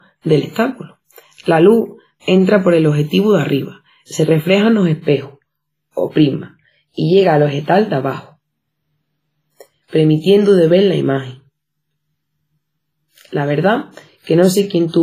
del estáculu. La lús entra pol ojetivu d'arriba, se refrexa enos espejus o prismas i llega al ojetal d'abaxu, premitiendu de vel la imagin. La verdá que no sé quién